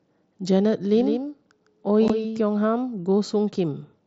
Janet Lim Oei Tiong Ham Goh Soo Khim